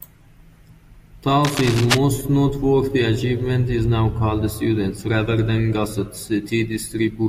Thus his most noteworthy achievement is now called Student's, rather than Gosset's, t-distribution.